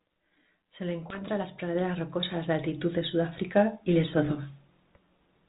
Se le encuentra en las praderas rocosas de altitud en Sudáfrica y Lesotho.